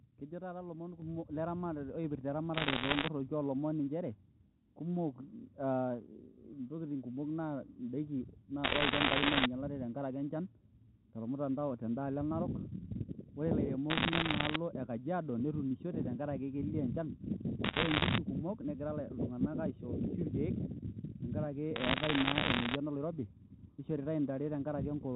Kejo taata ilomon kumok leramatare loipirta eramatare too ngorroki oolomon nchere, kumok aa Intokitin kumok endaiki aa ol'ilnchampai oinyialate tengaraki enchan tolmutandao tedaalo enarok ore ilairemok lenaalo lekajiado netuunishote tengaraki kelio enchan ore inkishu negira iltung'anak aisho inkishu irkiek, tengaraki eatae naa emoyian oloirobi, neishoritae intare tenkaraki